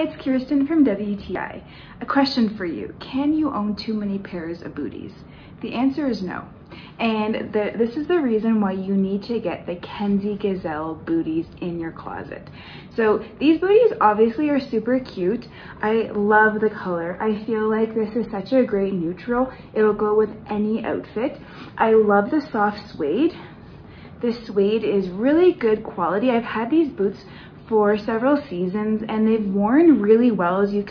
it's Kirsten from WTI. A question for you. Can you own too many pairs of booties? The answer is no. And the, this is the reason why you need to get the Kensie Gazelle booties in your closet. So these booties obviously are super cute. I love the color. I feel like this is such a great neutral. It'll go with any outfit. I love the soft suede. This suede is really good quality. I've had these boots for several seasons and they've worn really well as you